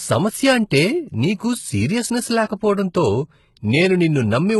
సమస్య అంటే నీకు సీరియస్నెస్ లేకపోవడంతో నేను నిన్ను నమ్మి